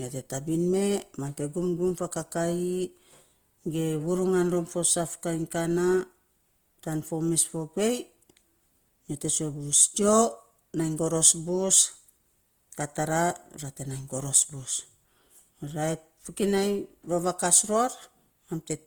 nyo te tabin mee, nyo te gumgum fa kakaii, ge vurungan rom fo saf kain ka naa tan fo mes fo nyo te tsue bus, yoo, nai goros bus. Kat araa ra te nai goros bbus, ri te fokinai vavakas ror mam te